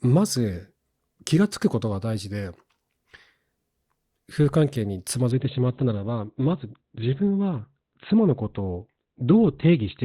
まず気がつくことが大事で、夫婦関係につまずいてしまったならば、まず自分は妻のことをどう定義して